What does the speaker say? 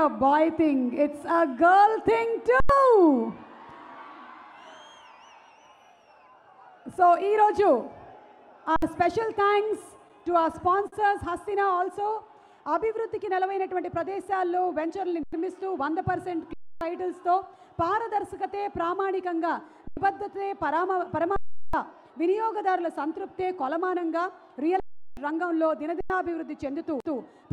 a boy thing it's a girl thing too so ఈరోజు our special thanks to ఆ sponsors Hastina also అభివృద్ధికి నెలవైనటువంటి ప్రదేశాల్లో వెంచర్లు నిర్మిస్తూ వంద పర్సెంట్ టైటిల్స్తో పారదర్శకతే ప్రామాణికంగా నిబద్ధతే పరామ పరమావిధిగా వినియోగదారుల సంతృప్తే కొలమానంగా రియల్ రంగంలో దినదినాభివృద్ధి చెందుతూ